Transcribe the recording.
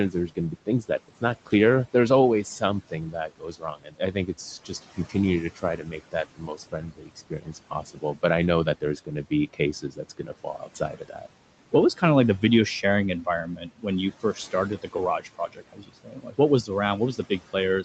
There's going to be things that it's not clear. There's always something that goes wrong. And I think it's just continue to try to make that the most friendly experience possible. But I know that there's going to be cases that's going to fall outside of that. What was kind of like the video sharing environment when you first started the garage project, as you say? Like, what was around? What was the big players? Like,